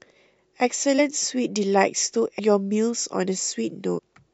excellent sweet delights to your meals on a sweet note